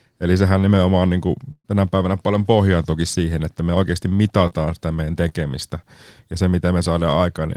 Eli sehän nimenomaan niin kuin tänä päivänä paljon pohjaa toki siihen, että me oikeasti mitataan sitä meidän tekemistä. Ja se, mitä me saadaan aikaan, niin